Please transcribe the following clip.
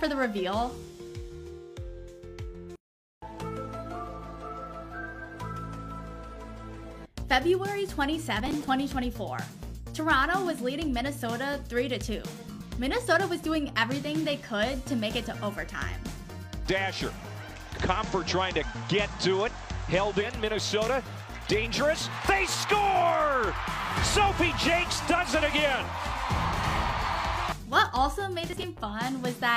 for the reveal? February 27, 2024, Toronto was leading Minnesota 3 2. Minnesota was doing everything they could to make it to overtime. Dasher, Comfort trying to get to it, held in, Minnesota, dangerous, they score! Sophie Jaques does it again! What also made this game fun was that